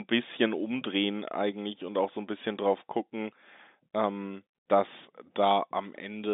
ein bisschen umdrehen eigentlich und auch so ein bisschen drauf gucken, ähm, dass da am Ende